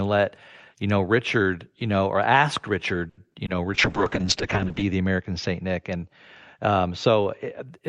and let you know Richard, you know, or ask Richard, you know, Richard Brookins to kind of be the American Saint Nick and um, so it, eh,